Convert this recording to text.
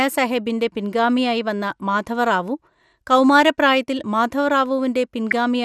നാനാസാഹേബിൻ്റെ പിൻഗാമിയായി വന്ന മാധവറാവു, കൗമാരപ്രായത്തിൽ മാധവറാവുവിൻ്റെ പിൻഗാമിയായി